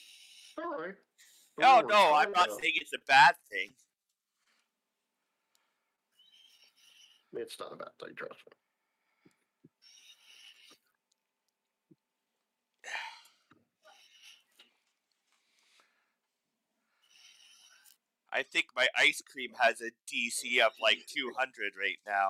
All right. Oh, no, no, oh, no I'm not saying it's a bad thing. It's not a bad thing, trust me. I think my ice cream has a DC of like 200 right now,